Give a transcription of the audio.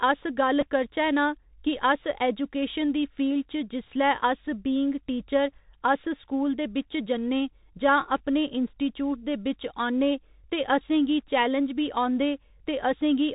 अस गल्ल करचै न कि अस ऐजूकेशन दी फील्ड च जिसलै अस बीइंग टीचर अस स्कूल दे बिच्च जन्ने जां अपने इंस्टीटयूट दे बिच्च औन्ने ते असेंगी चैलैंज बी औंदे ते असेंगी